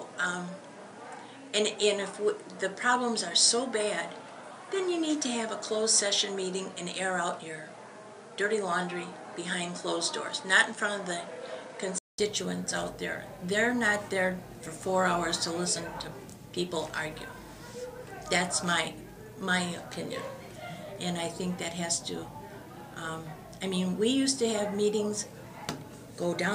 um, and, and if the problems are so bad, then you need to have a closed session meeting and air out your dirty laundry behind closed doors, not in front of the constituents out there. They're not there for four hours to listen to people argue. That's my my opinion, and I think that has to. Um, I mean, we used to have meetings, go down